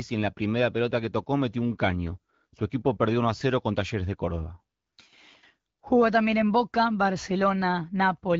y en la primera pelota que tocó metió un caño. Su equipo perdió 1 a 0 con Talleres de Córdoba. Jugó también en Boca, Barcelona, Nápoles,